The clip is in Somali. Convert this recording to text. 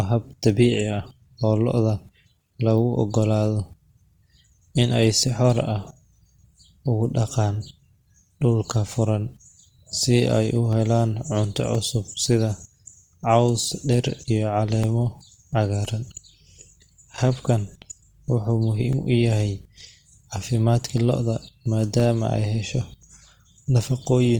haab daci aah loodah lagu ugoladoh, Inay sixoor aah ugu daqan dulka furan sibay u helan cunta cusub setha coos dheer iyo cagaran habakan waxu muhim u yahay cafimadka loodah madama Aya heeshoh, nafaqorin